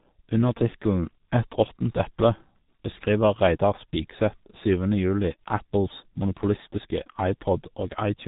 Under tittelen "Et råttent eple" beskriver Reidar Spigseth 7. juli Apples monopolistiske iPod- og